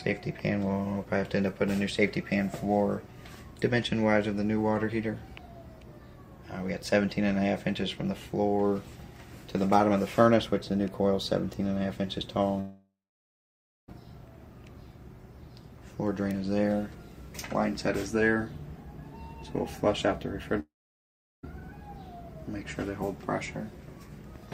Safety pan, we'll probably have to end up putting a new safety pan for dimension wise of the new water heater. Uh, we had 17 and a half inches from the floor to the bottom of the furnace, which the new coil is 17 and a half inches tall, Floor drain is there, line set is there, so we'll flush out the refrigerant make sure they hold pressure.